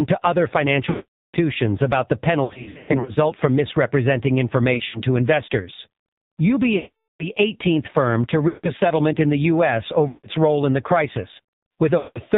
to other financial institutions about the penalties that can result from misrepresenting information to investors. UBS the 18th firm to reach settlement in the U.S. over its role in the crisis, with